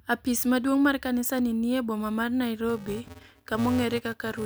Apis maduong' mar kanisa ni nie boma mar Nairobi kamong'ere kaka